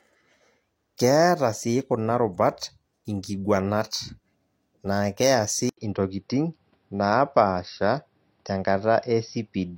Keeta si kuna rubat inkiguanat, naa keasi intokiting' naapasha tenkata e CPD